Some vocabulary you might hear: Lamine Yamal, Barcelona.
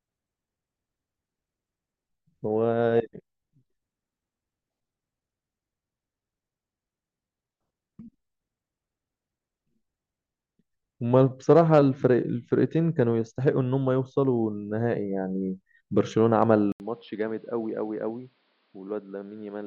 هو هما بصراحة الفرق الفرقتين كانوا يستحقوا ان هم يوصلوا النهائي يعني برشلونة عمل ماتش جامد قوي قوي قوي والواد لامين يامال